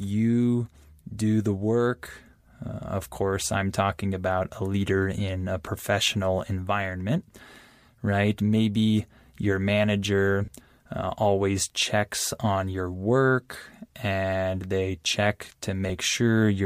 you do the work. Uh, of course, I'm talking about a leader in a professional environment, right? Maybe your manager uh, always checks on your work and they check to make sure you're